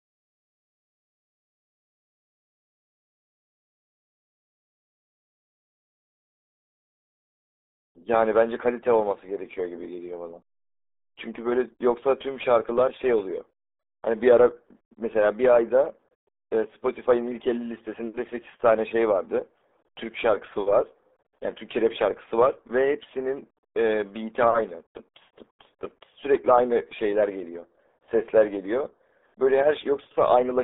Yani bence kalite olması gerekiyor gibi geliyor bana. Çünkü böyle yoksa tüm şarkılar şey oluyor. Hani bir ara mesela bir ayda E, Spotify'ın ilk 50 listesinde 8 tane şey vardı. Türk şarkısı var. Yani Türkçe rap şarkısı var. Ve hepsinin e, beat'i aynı. Tıp tıs, tıp tıs, tıp tıs. Sürekli aynı şeyler geliyor. Sesler geliyor. Böyle her şey yoksa aynılaşıyor